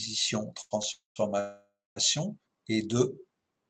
acquisition-transformation est de